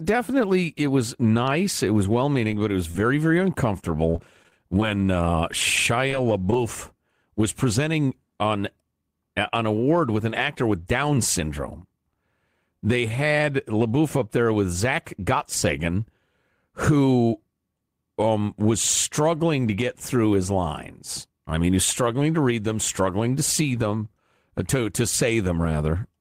definitely it was nice. It was well meaning, but it was very very uncomfortable when uh, Shia LaBeouf was presenting on an award with an actor with Down syndrome. They had LaBeouf up there with Zach Gottsagen, who um, was struggling to get through his lines I mean, he's struggling to read them, struggling to see them, uh, to to say them rather.